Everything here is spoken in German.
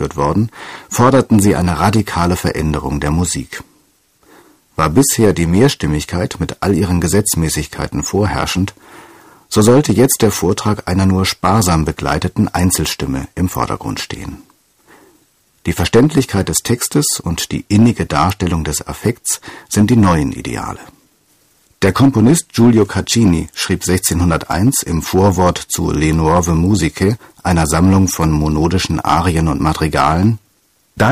worden, forderten sie eine radikale Veränderung der Musik. War bisher die Mehrstimmigkeit mit all ihren Gesetzmäßigkeiten vorherrschend, so sollte jetzt der Vortrag einer nur sparsam begleiteten Einzelstimme im Vordergrund stehen. Die Verständlichkeit des Textes und die innige Darstellung des Affekts sind die neuen Ideale. Der Komponist Giulio Caccini schrieb 1601 im Vorwort zu Le Nuove Musiche, einer Sammlung von monodischen Arien und Madrigalen: „ Da